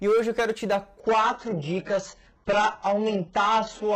e hoje eu quero te dar quatro dicas para aumentar a sua